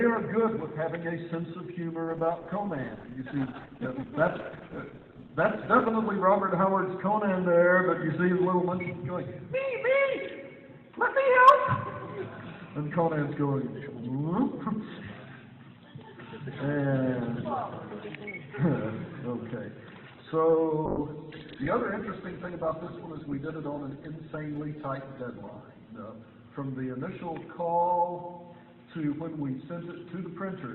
are good with having a sense of humor about Conan. You see, that, that's, that's definitely Robert Howard's Conan there, but you see the little munchkin going, me, me, let me help. And Conan's going, and, uh, okay. So, the other interesting thing about this one is we did it on an insanely tight deadline. Uh, from the initial call to when we sent it to the printers